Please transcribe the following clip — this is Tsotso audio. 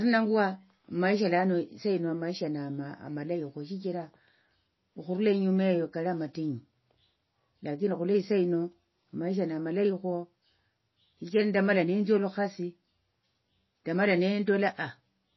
irinangwa amaisha lano sahino amaisha nama amaleyikho shichira okhurula inyuma eyo kali amatinyu lakini khulo isahino amaisha namaleyikhwo shichira ndamala nenthia